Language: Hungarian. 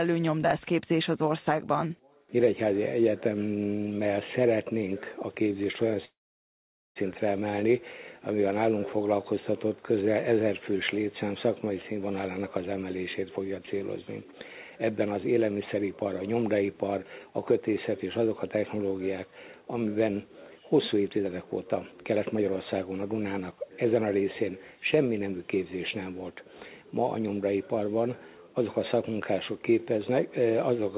nyomdászképzés az országban. Iregyházi Egyetemmel szeretnénk a képzést olyan szintre emelni, ami a nálunk foglalkoztatott közel ezer fős létszám szakmai színvonalának az emelését fogja célozni ebben az élelmiszeripar, a nyomraipar, a kötészet és azok a technológiák, amiben hosszú évtizedek óta Kelet-Magyarországon, a Dunának ezen a részén semmi nemű képzés nem volt. Ma a nyomraiparban azok a szakmunkások képeznek, azok a